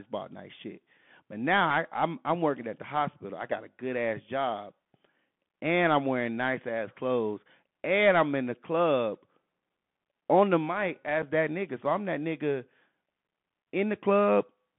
just bought nice shit. But now I, I'm I'm working at the hospital. I got a good ass job, and I'm wearing nice ass clothes, and I'm in the club on the mic as that nigga. So I'm that nigga in the club,